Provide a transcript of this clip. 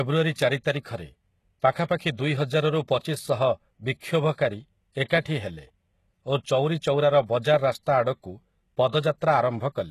ଫେବୃଆରୀ ଚାରି ତାରିଖରେ, ପାଖାପାଖି ଦୁଇହଜାରରୁ ପଚିଶଶହ ବିକ୍ଷୋଭକାରୀ ଏକାଠି ହେଲେ ଓ ଚୌରି ଚୌରାର ବଜାର ରାସ୍ତା ଆଡ଼କୁ ପଦଯାତ୍ରା ଆରମ୍ଭ କଲେ